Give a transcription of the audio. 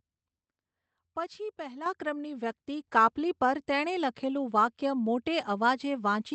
પછી પહેલા ક્રમની વ્યક્તિ કાપલી પર તેણે લખેલું વાક્ય મોટે અવાજે વાંચી